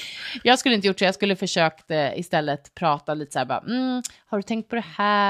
jag skulle inte gjort så, jag skulle försökt eh, istället prata lite så här bara, mm, har du tänkt på det här